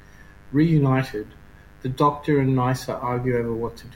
Reunited, the Doctor and Nyssa argue over what to do.